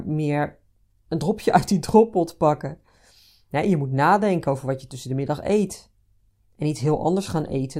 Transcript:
meer een dropje uit die droppot pakken. je moet nadenken over wat je tussen de middag eet. En iets heel anders gaan eten